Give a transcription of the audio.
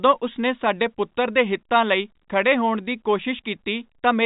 ਉਸਨੇ ਸਾਡੇ ਪੁੱਤਰ ਦੇ ਹਿੱਤਾਂ ਲਈ ਖੜ੍ਹੇ ਹੋਣ ਦੀ ਕੋਸ਼ਿਸ਼ ਕੀਤੀ ਤਾਂ ਮੇਰੀ